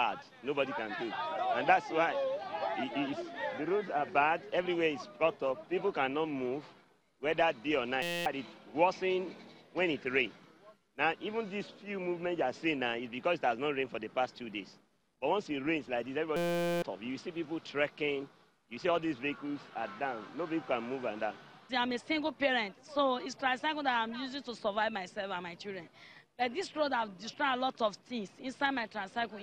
bad. Nobody can do it. And that's why it is, the roads are bad. Everywhere is cut off. People cannot move, whether day or night. fact, it worsens when it rains. Now, even these few movements you are seeing now is because it has not rained for the past two days. But once it rains like this, everybody off. You see people trekking, You see all these vehicles are down. No vehicle can move and down. I'm a single parent, so it's tricycle that I'm using to survive myself and my children. But this road have destroyed a lot of things inside my tricycle,